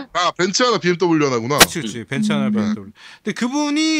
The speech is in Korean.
아 벤츠 하나 BMW 하나구나. 그렇그렇 벤츠 하나 BMW. 음. 근데 그분이